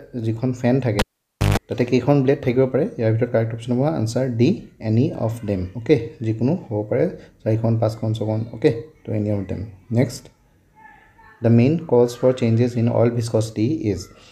যিখন ফেন থাকে তাতে কেইখন ব্লেড থাকিব পাৰে ইয়াৰ ভিতৰত কাৰেক্ট অপশ্যন হ'ব answer D any of them okay যিকোনো হ'ব পাৰে চাৰিখন পাঁচখন ছখন okay to any of them next the main cause for changes in oil viscosity is